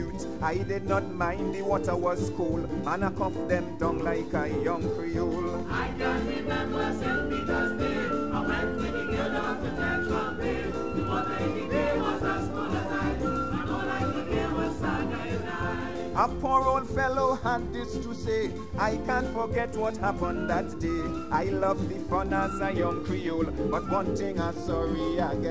cute. I did not mind the water was cool, and I cuffed them down like a young Creole. A poor old fellow had this to say I can't forget what happened that day I loved the fun as a young Creole But one thing I'm sorry I get